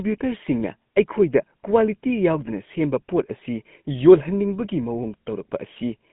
ꯗꯤꯁꯇ꯭ꯔꯤꯕ꯭ꯌꯨꯇꯔꯁꯤꯡꯅ ꯑꯩꯈꯣꯏꯗ ꯀ꯭ꯋꯥꯂꯤꯇꯤ ꯌꯥꯎꯗꯅ ꯁꯦꯝꯕ ꯄꯣꯠ ꯑꯁꯤ ꯌꯣꯜꯍꯟꯅꯤꯡꯕꯒꯤ ꯃꯋꯣꯡ ꯇꯧꯔꯛꯄ ꯑꯁꯤ